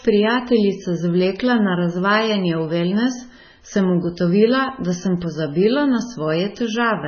prijateljica zvlekla na razvajanje v velnes, sem ugotovila, da sem pozabila na svoje težave.